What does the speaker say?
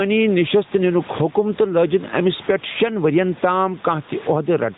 نشست نِنٗك حٗکم تہٕ لٲجِن امِس پیٹھ شین ورٮ۪ن تام كانہہ تہِ اوحدٕ